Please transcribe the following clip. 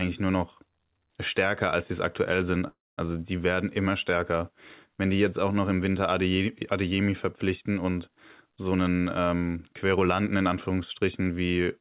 eigentlich nur noch stärker, als sie es aktuell sind. Also die werden immer stärker wenn die jetzt auch noch im Winter Adeyemi verpflichten und so einen ähm, Querulanten in Anführungsstrichen wie